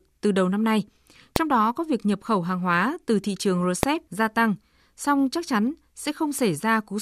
từ đầu năm nay. Trong đó có việc nhập khẩu hàng hóa từ thị trường RCEP gia tăng, song chắc chắn sẽ không xảy ra cú